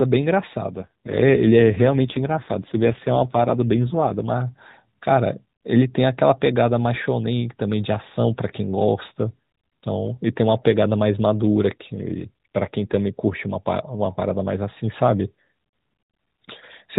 bem engraçada. É, ele é realmente engraçado. Você vê assim, é uma parada bem zoada, mas, cara, ele tem aquela pegada mais shonen também de ação pra quem gosta. Então, ele tem uma pegada mais madura que para quem também curte uma, pa- uma parada mais assim, sabe? Você